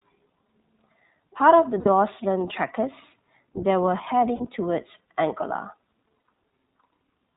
Part of the Dorsland trekkers, they were heading towards Angola.